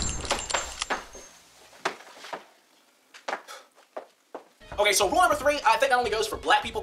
Okay, so rule number three, I think that only goes for black people,